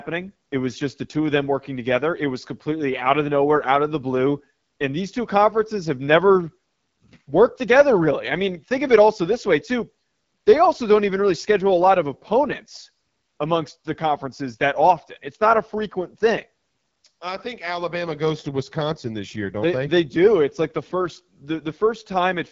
happening. It was just the two of them working together. It was completely out of the nowhere, out of the blue. And these two conferences have never worked together, really. I mean, think of it also this way, too. They also don't even really schedule a lot of opponents amongst the conferences that often. It's not a frequent thing. I think Alabama goes to Wisconsin this year, don't they? They, they do. It's like the first the, the first time it